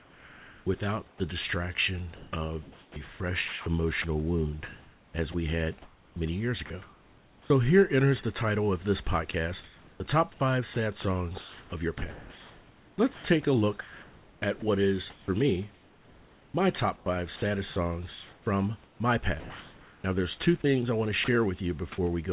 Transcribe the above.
without the distraction of a fresh emotional wound as we had many years ago. So here enters the title of this podcast The Top 5 Sad Songs of Your Past. Let's take a look at what is, for me, my top 5 saddest songs from my past. Now, there's two things I want to share with you before we go